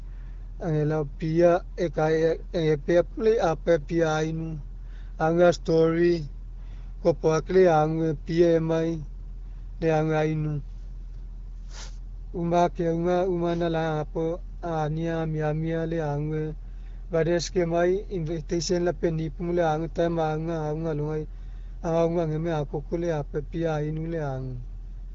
agelao pia ekae epea puo lai apae pia ainu agu a'story kopoga kai lai ague pia emai lai ague ainu uma akeauga uma gaina lagai agapau agania aga miamia lai ague brothers kemai invitation lapeni puo lai ague time auga, auga alogai agao gua agemai agekoko lai apae pia ainu lai aguega